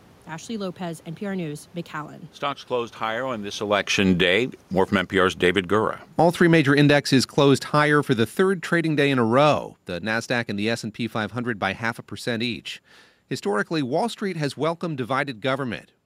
Ashley Lopez, NPR News, McAllen. Stocks closed higher on this election day. More from NPR's David Gura. All three major indexes closed higher for the third trading day in a row. The Nasdaq and the S&P 500 by half a percent each. Historically, Wall Street has welcomed divided government,